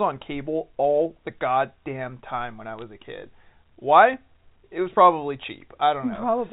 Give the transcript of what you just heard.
on cable all the goddamn time when I was a kid. Why? It was probably cheap. I don't know. Probably.